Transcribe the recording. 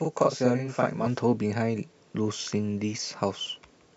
Food Court Selling Fried mantou behind Lucindy's House